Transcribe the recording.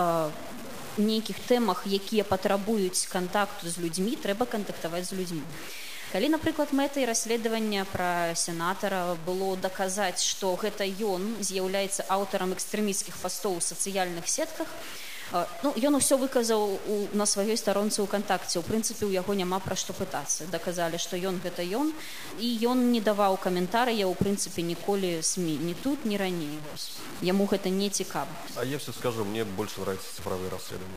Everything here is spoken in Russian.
э, нейкіх тэмах якія патрабуюць контакту з людзьмі трэба кантактаваць з людзьмі калі напрыклад мэтай расследавання про сенатара было даказаць что гэта ён з'яўляецца аўтарам экстрэміскіх пастоў у сацыяльных сетках ну ён усё выказаў у на сваёй старонцы ў кантакце у прынцыпе у яго няма пра што пытацца даказалі что ён гэта ён і ён не даваў каментары я ў прынцыпе ніколі сМ не тут не раней вось яму гэта не цікава А я все скажу мне больше нравятся цифровые расследования